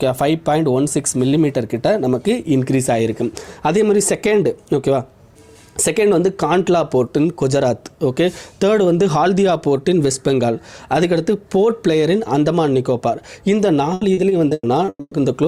ஓகேவா five point one six millimetre கிட்ட நமக்கு இன்க்ரீஸ் ஆகிருக்கு அதே மாதிரி செகண்டு ஓகேவா செகண்ட் வந்து Kandla port in Gujarat okay third வந்து ஹால்தியா போர்ட் இன் வெஸ்ட் பெங்கால் அதுக்கடுத்து போர்ட் பிளேயர் இன் அந்தமான் நிக்கோபார் இந்த நாலு இதுலேயும் வந்து என்னென்னா நமக்கு இந்த